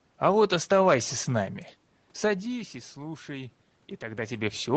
А вот оставайся с нами! Садись и слушай, и тогда тебе все